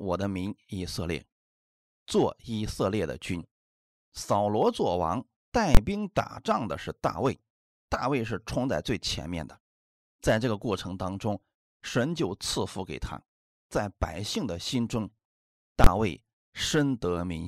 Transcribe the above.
我的民以色列，做以色列的君。”扫罗做王，带兵打仗的是大卫，大卫是冲在最前面的。在这个过程当中，神就赐福给他，在百姓的心中，大卫深得民